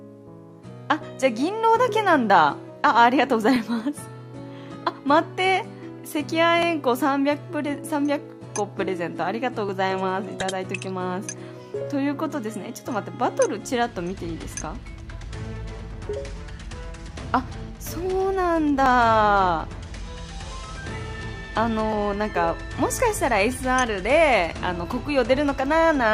じゃあ銀狼だけなんだあありがとうございますあ待って赤亜円弧300プレ300個プレゼントありがとうございますいただいておきますということですねちょっと待ってバトルちらっと見ていいですかあそうなんだあのなんかもしかしたら SR であの国用出るのかなな